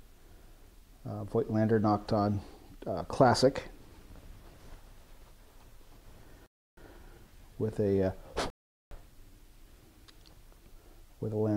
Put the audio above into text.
uh, Voigtlander Nokton uh, Classic with a uh, with a lens